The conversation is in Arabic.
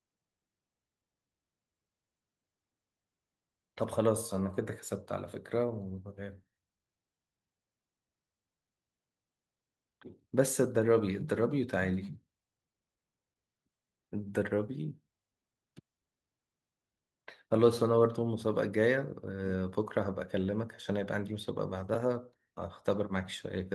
طب خلاص أنا كده كسبت على فكرة و- بس اتدربي اتدربي وتعالي اتدربي خلاص أنا برضه المسابقة الجاية آه، بكرة هبقى أكلمك عشان هيبقى عندي مسابقة بعدها هختبر معاك شوية كده